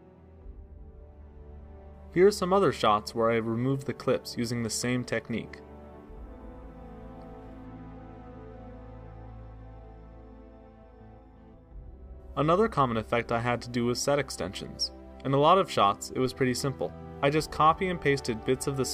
Here are some other shots where I removed the clips using the same technique. Another common effect I had to do was set extensions. In a lot of shots, it was pretty simple. I just copy and pasted bits of the